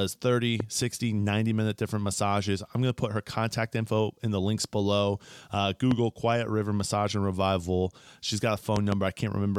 does 30, 60, 90 minute different massages. I'm going to put her contact info in the links below. Uh, Google Quiet River Massage and Revival. She's got a phone number. I can't remember